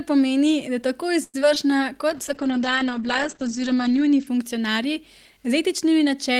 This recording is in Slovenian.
pomeni, da tako izvršna kot zakonodajna oblast oziroma njuni funkcionarji z etičnimi načeli